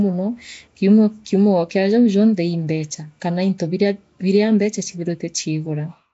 mono. kiu- kiumo kia jau jonthe ii mbecha, kana into, into meacha uithirite ikiguira.